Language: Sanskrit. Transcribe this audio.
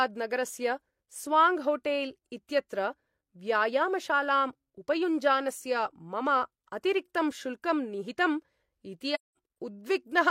नगरस्य स्वाङ्क्होटेल् इत्यत्र व्यायामशालाम् उपयुञ्जानस्य मम अतिरिक्तं शुल्कं निहितम् इति उद्विग्नः